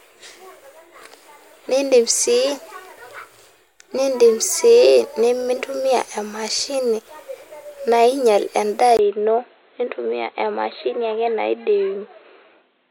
nindim sii nindim sii nimintumia emashini nainyel endaa ino nintumia emashini ake naidim